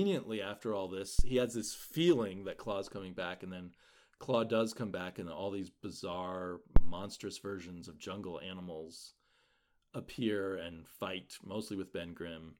conveniently after all this he has this feeling that claw's coming back and then claw does come back and all these bizarre monstrous versions of jungle animals appear and fight mostly with ben grimm